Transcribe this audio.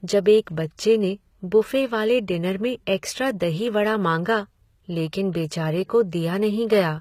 जब एक बच्चे ने बुफ़े वाले डिनर में एक्स्ट्रा दही वड़ा माँगा लेकिन बेचारे को दिया नहीं गया।